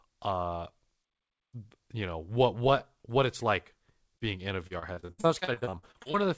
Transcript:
uh, you know what what what it's like being in a VR headset. This sounds kind of dumb, but one of the